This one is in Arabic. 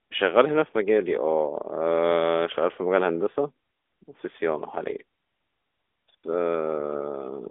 شغال هنا في مجالي اه آه، شغال في مجال هندسة في صيانة حاليا ف- آه،